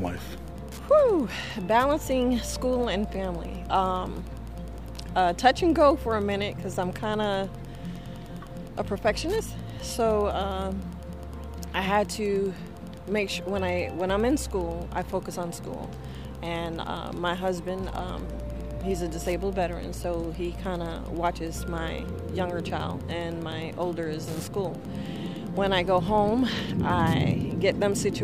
life. Whew, balancing school and family. Um, uh, touch and go for a minute because I'm kind of a perfectionist, so um, I had to make sure when I when I'm in school, I focus on school, and uh, my husband. Um, he's a disabled veteran, so he kind of watches my younger child, and my older is in school. When I go home, I get them